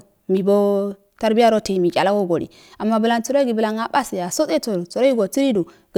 mabo tarabiyuro tei mei tchalago goli ama ban abase anso goosiri du